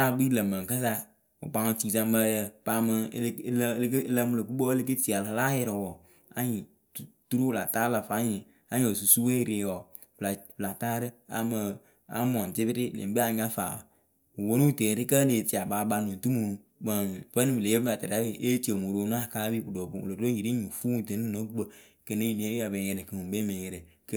wɨkpaŋtuisa mǝǝyǝ paa mɨŋ eleke ǝlǝ ǝlǝǝmɨ lö gukpǝ wǝ eleketi a láa yɩrɩ wɔɔ anyɩŋ turu wɨla taarɨ lǝ fayɩŋ anyɩŋ osusupue ere wɔɔ pɨla taarɨ a mɨ amɔŋtɩpɩrɩ leŋkpe anya faa wɨ ponu wɨ teeri kǝ e lée ti akpaakpa nuŋtumu mɨŋ vǝnɨŋ pɨle yeemɨ la tɨrɛ we eti omuroonu akaapi wɨ loo poŋ wɨlo ɖo nyirɩŋnyi ŋ fuu ŋwɨ ŋ tɨnɨ tɨ no gukpǝ kiniŋ ye yǝ mɨŋ yɩrɩ kɨ ŋwɨŋkpe mɨŋ yɩrɩ kɨ